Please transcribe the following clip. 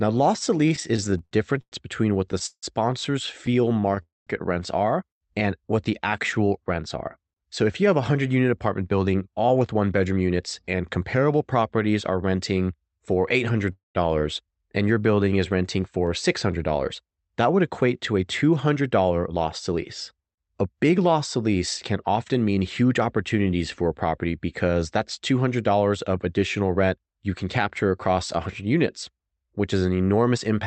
Now, loss to lease is the difference between what the sponsors feel market rents are and what the actual rents are. So if you have a 100 unit apartment building, all with one bedroom units, and comparable properties are renting for $800 and your building is renting for $600, that would equate to a $200 loss to lease. A big loss to lease can often mean huge opportunities for a property because that's $200 of additional rent you can capture across 100 units, which is an enormous impact